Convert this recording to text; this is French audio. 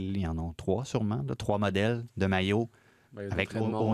y en a trois sûrement, trois modèles de maillots ben, avec au,